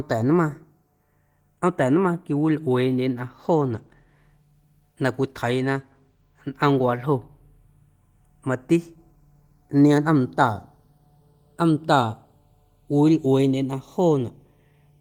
ta̱nmaaⁿ, nꞌoom ta̱nmaaⁿ quiwilꞌueeꞌndye nnꞌaⁿ joonaꞌ na cwitjeiiꞌna nꞌoom ncꞌuaaljoo mati niom nꞌoomndaaꞌ, nꞌoomndaaꞌ cwiwilꞌueeꞌndye nnꞌaⁿ joonaꞌ